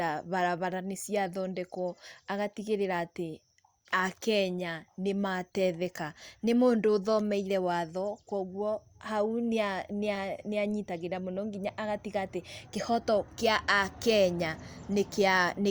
barabara nĩciathondekwo, agatigĩrĩra atĩ a Kenya nĩ mateithĩka. nĩ mũndũ othomeirĩ watho kwoguo hau nĩ anyitagĩrĩra mũno nginya agatiga atĩ kĩhoto gĩa a Kenya